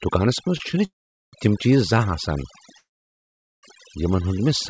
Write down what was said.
دکانس منٛز چِھنہٕ تم چیز زانہہ آسان یمن ہُند مےٚ